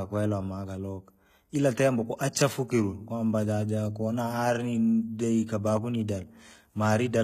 gakwenda magaluka, ila tembo ku- achafukilwe kwamba ja- jakona ali nii! Dei kabagu nidali, mali